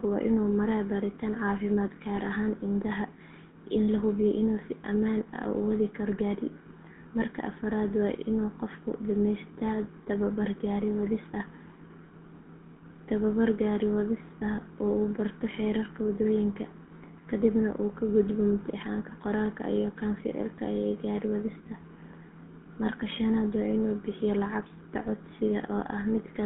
waa inuu maraa baaritaan caafimaad gaar ahaan indhaha si loo hubiyo inuu si amaan ah u wadi karo gaari. Marka afraad, waa inuu qofku dhameeystaa tababar gaari wadis ah oo uu barto xeerarka waddooyinka, kadibna uu ka gudbo imtixaanka qoraalka ah iyo kan ficilka ah ee gaari wadista. Marka shanaad, waa inuu bixiyo lacagta codsiga oo ah mid kala